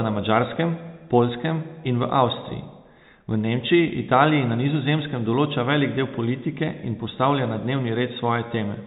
na Madžarskem, Poljskem in v Avstriji, v Nemčiji, Italiji in na Nizozemskem določa velik del politike in postavlja na dnevni red svoje teme.